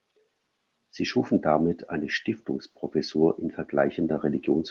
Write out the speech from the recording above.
Sie schufen damit eine Stiftungsprofessur in vergleichender